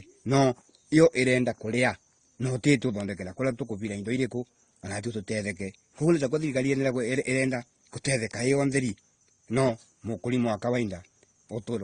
no yo irenda kuria no tiituthondekera kuria tukuvira ind iriku Anatuetutetheke. Koguo nitakwo thirikari irenda irenda kutetheka iyo theri no mukulima. wa kawaida we uture